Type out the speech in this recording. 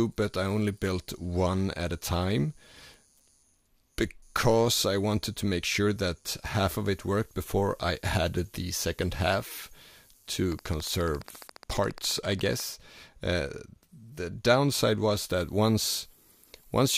but I only built one at a time because I wanted to make sure that half of it worked before I added the second half to conserve parts, I guess. Uh, the downside was that once once